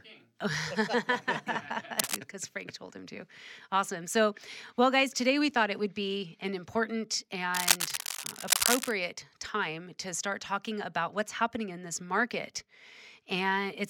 because Frank told him to. Awesome. So, well, guys, today we thought it would be an important and appropriate time to start talking about what's happening in this market. And it's